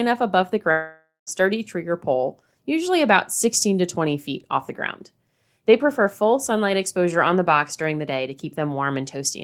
enough above the ground sturdy trigger pole, usually about 16 to 20 feet off the ground. They prefer full sunlight exposure on the box during the day to keep them warm and toasty